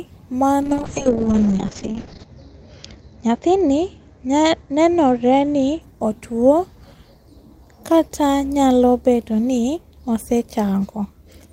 mano e wuon nyathi. Nyathini nenoreni otuo, kata nyalo bedoni osechango,